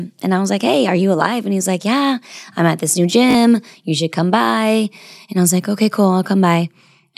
and I was like, hey, are you alive? And he's like, yeah, I'm at this new gym. You should come by. And I was like, okay, cool, I'll come by.